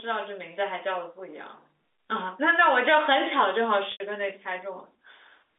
知道这名字还叫的不一样啊。那那我这很巧，正好十个内猜中了，